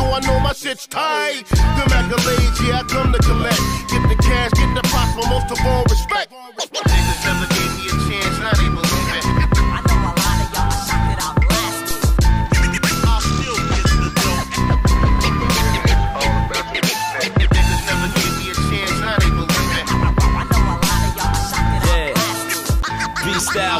I know my shit's tight. Them accolades, yeah, I come to collect.